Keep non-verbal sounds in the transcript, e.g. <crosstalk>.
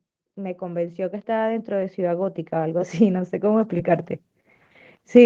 me convenció que estaba dentro de Ciudad Gótica o algo así, <laughs> no sé cómo explicarte. Sí,